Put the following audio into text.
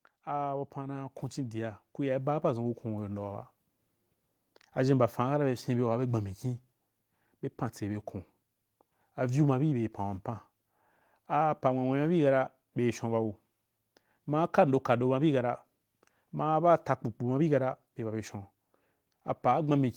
a-wapan nak un chindia kuyii baa pazun kukun yo ndoa ba, azha mbaran’a kata beyo waaa be gban mikin. be pantse be kun, abyu ma bii bei paniu noa a paa nwanwi ma bii hara bei shon baku, maa kanda kando ma bii hara, maa baa rakpukpu ma bii kara bei babe shon, apaa gban